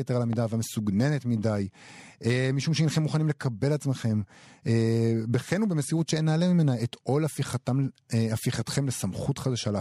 יתר על המידה והמסוגננת מדי, אה, משום שאינכם מוכנים לקבל עצמכם, אה, בחן ובמסירות שאין נעלה ממנה, את עול הפיכתם, אה, הפיכתכם לסמכות חדשה,